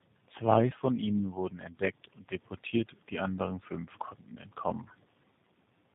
Zwei von ihnen wurden entdeckt und deportiert, die anderen fünf konnten entkommen.